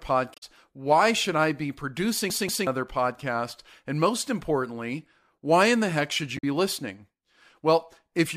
podcast? Why should I be producing another podcast? And most importantly, why in the heck should be listening? Well, if